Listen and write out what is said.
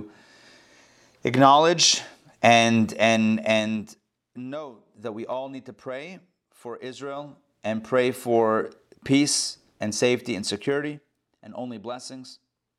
acknowledge and, and, and note that we all need to pray for Israel and pray for peace and safety and security and only blessings.